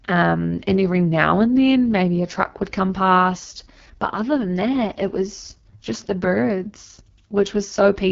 Um, and every now and then, maybe a truck would come past. But other than that, it was just the birds, which was so